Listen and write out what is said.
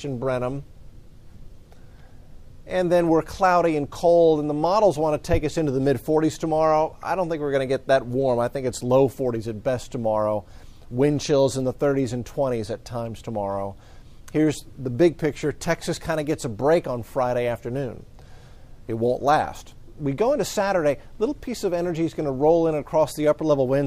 Brenham. And then we're cloudy and cold, and the models want to take us into the mid 40s tomorrow. I don't think we're going to get that warm. I think it's low 40s at best tomorrow. Wind chills in the 30s and 20s at times tomorrow. Here's the big picture Texas kind of gets a break on Friday afternoon. It won't last we go into Saturday, little piece of energy is going to roll in across the upper level winds